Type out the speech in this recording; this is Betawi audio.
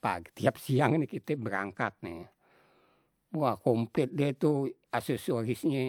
pagi tiap siang ini kite berangkat ni wah komplit deh tu asesorisnye